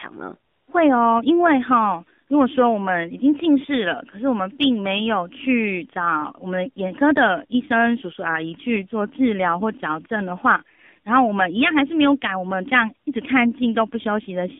长呢？会哦，因为哈，如果说我们已经近视了，可是我们并没有去找我们眼科的医生、叔叔阿姨去做治疗或矫正的话。然后我们一样还是没有改，我们这样一直看镜都不休息的习